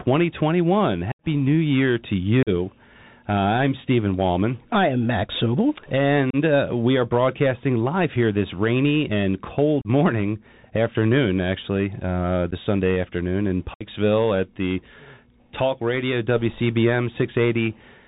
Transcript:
2021. Happy New Year to you. Uh, I'm Stephen Wallman. I am Max Sobel. And uh, we are broadcasting live here this rainy and cold morning, afternoon, actually, uh, this Sunday afternoon in Pikesville at the Talk Radio WCBM 680